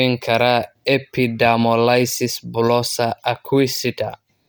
karaa epidermolysis bullosa acquisita?